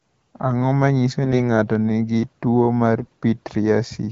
Ang’o ma nyiso ni ng’ato nigi tuwo mar Pityriasis?